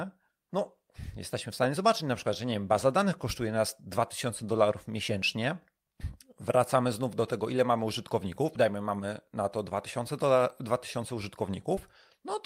no, jesteśmy w stanie zobaczyć na przykład, że nie wiem, baza danych kosztuje nas 2000 dolarów miesięcznie. Wracamy znów do tego, ile mamy użytkowników. Dajmy, mamy na to 2000, 2000 użytkowników. No